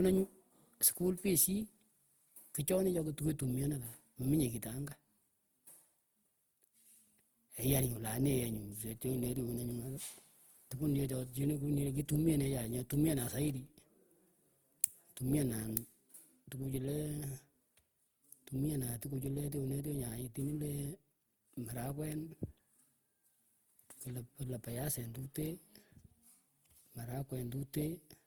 anah nyuh skull fees yih kchonih choh kitumianah pat meminyeh kitangah keyar nyuh leani yenyuh tyonah leh tyona knyuh toku nyeh cho chinih kitumianechah nyah kutumia nan zaidi tumianan tukuchuh leh tumianan tukuchu leh tyonah tyonah tinileh marakwen klah klah pyasin tuteh.